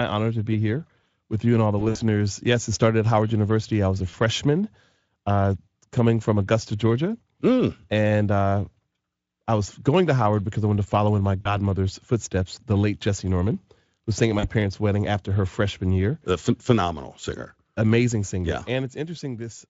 honor to be here with you and all the listeners. Yes, it started at Howard University. I was a freshman uh, coming from Augusta, Georgia. Mm. And uh, I was going to Howard because I wanted to follow in my godmother's footsteps, the late Jessye Norman who sang at my parents' wedding after her freshman year. A ph- phenomenal singer. Amazing singer. Yeah. And it's interesting, this